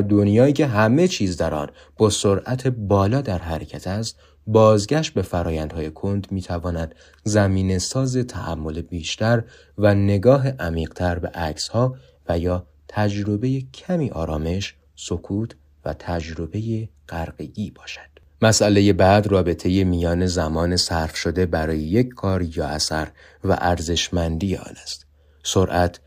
دنیایی که همه چیز در آن با سرعت بالا در حرکت است بازگشت به فرایندهای کند می تواند زمین ساز تحمل بیشتر و نگاه عمیقتر به ها و یا تجربه کمی آرامش، سکوت و تجربه غرقگی باشد. مسئله بعد رابطه میان زمان صرف شده برای یک کار یا اثر و ارزشمندی آن است. سرعت